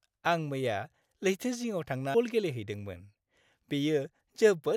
आं मैया लैथो जिङाव थांना फुटबल गेलेहैदोंमोन। बेयो जोबोद